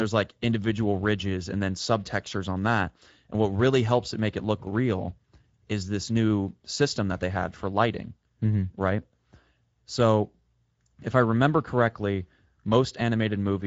there's like individual ridges and then subtextures on that. And what really helps it make it look real is this new system that they had for lighting, mm-hmm. right? So, if I remember correctly, most animated movies